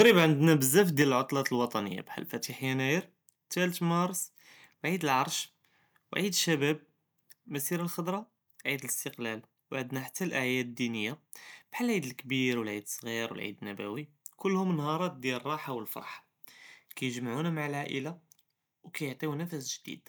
ענדנא בּזאף דיאל אלעְטָלַאת אלווטנִיָה בְּחַל אלפַאתח ינַאֵיר, תְלָאת מַארְס, עִיד אלעַרש וְעִיד אִשַּבּאב, מַסִירַת אלחְדַרָה, עִיד אלאסטִקלַל וְענדנא חַתּא אלעְיָד אלדִינִיָה בְּחַל אלעִיד אלכְּבּיר ואלעִיד אלצְכּיר וְעִיד אלנַבּוּוי, כּולּהּום נְظַרָאת דִיַאל אלרַאחַה ואלפרַחָה, כִּיַגְמְעוּנָא מַע אלעַאילה וְכִיַעְטִיוּ נַפְס גְדִיד.